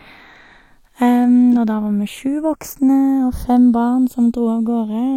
Og da var vi sju voksne og fem barn som dro avgårde